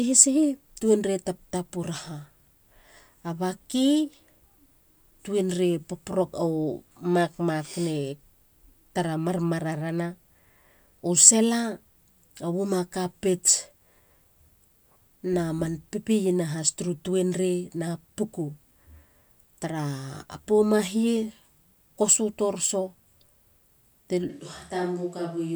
sihisihi tuenrei e taptapuraha. A baki tuenrei makmak ne marmarara. U sela a wuma kapits na man pipiana hasturu tuenrei na puku. Tara poum a hie- kosu toroso. Ti ha tambu kabuei ra